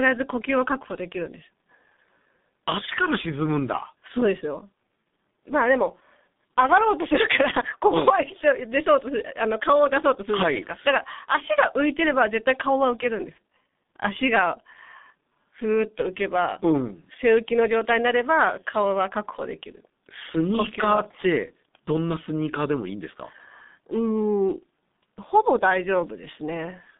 ず呼吸を確保できるんです足から沈むんだそうですよまあでも上がろうとするから ここは一緒出そうとする、うん、あの顔を出そうとするじゃないですか、はい、だから足が浮いてれば絶対顔は浮けるんです足がふーっと浮けば、うん、背浮きの状態になれば顔は確保できるスニーカーってどんなスニーカーでもいいんですかうんほぼ大丈夫ですね。